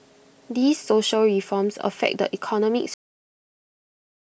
these social reforms affect the economic